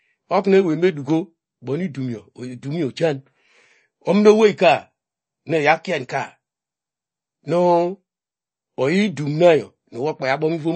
okun ewey me duko idinu idimyo oja ominonay enu eyakein ka nu oyi idunnayo nu no kpey abo mu ivom